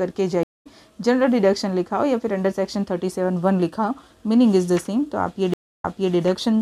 करके जाइए general deduction लिखा हो या फिर under section thirty seven one लिखा हो मीनिंग इज़ द सेम तो आप ये डिडक्शन